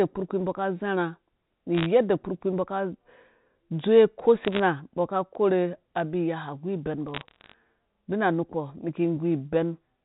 kpukpii mbɔ ka zharha nu yadda kpukpii mbɔ ka dzowe ko sebina mbɔ ka korhe abi iyaha a gu ibɛn mbɔ bina nukpo mum ki gu iben